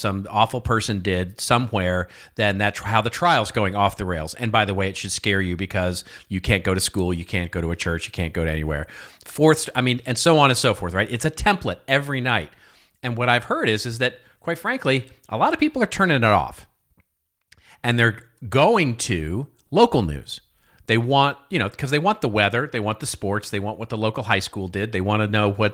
some awful person did somewhere then that's how the trial's going off the rails and by the way it should scare you because you can't go to school you can't go to a church you can't go to anywhere fourth i mean and so on and so forth right it's a template every night and what i've heard is is that quite frankly a lot of people are turning it off and they're going to local news they want, you know, because they want the weather, they want the sports, they want what the local high school did, they want to know what